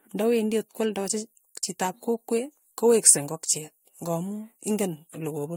nda wendi at kwaldachi chitap kokwet, koweksei ingokchee, ng'amun ingen ole kopunu,